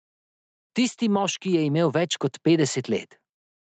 Tisti moški je imel več kot petdeset let.